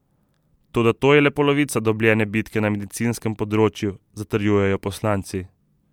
Toda to je le polovica dobljene bitke na medicinskem področju, zatrjujejo poslanci.